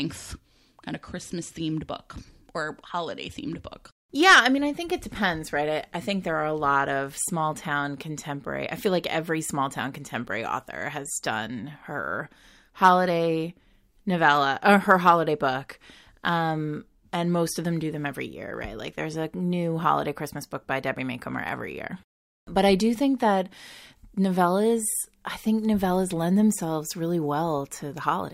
length kind of Christmas themed book or holiday themed book. Yeah, I mean, I think it depends, right? I, I, think there are a lot of small town contemporary. I feel like every small town contemporary author has done her holiday novella or her holiday book. Um, and most of them do them every year, right? Like there's a new holiday Christmas book by Debbie Macomber every year. But I do think that novellas I think novellas lend themselves really well to the holidays,